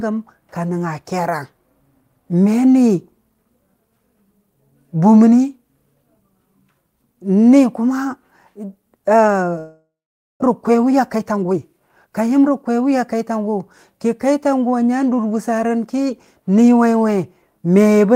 gəm ka nəngnga keerang, me ni buməni, n'ni kuma rə kwewiya kautan gʊwi, ka yəm rə kwewiya kaitan gʊ a nya dur bʊssarən ki, ni waiwe me bə